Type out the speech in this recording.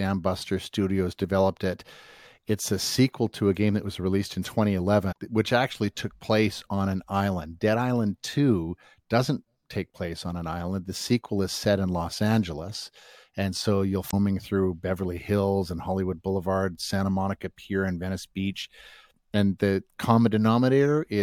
Dambuster Studios developed it. It's a sequel to a game that was released in 2011, which actually took place on an island. Dead Island 2 doesn't take place on an island. The sequel is set in Los Angeles. And so you'll roaming through Beverly Hills and Hollywood Boulevard, Santa Monica Pier, and Venice Beach. And the common denominator